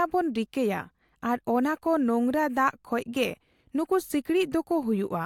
ᱚᱱᱟᱵᱚᱱ ᱨᱤᱠᱟᱹᱭᱟ ᱟᱨ ᱚᱱᱟᱠᱚ ᱱᱳᱝᱨᱟ ᱫᱟᱜ ᱠᱷᱚᱡ ᱜᱮ ᱱᱩᱠᱩ ᱥᱤᱠᱲᱤᱡ ᱫᱚᱠᱚ ᱦᱩᱭᱩᱜᱼᱟ